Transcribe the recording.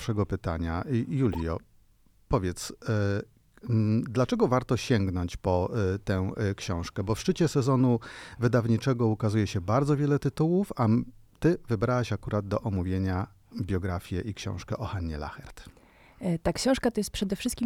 pierwszego pytania. Julio, powiedz, e, Dlaczego warto sięgnąć po tę książkę? Bo w szczycie sezonu wydawniczego ukazuje się bardzo wiele tytułów, a ty wybrałaś akurat do omówienia biografię i książkę o Hannie Lachert. E, ta książka to jest przede wszystkim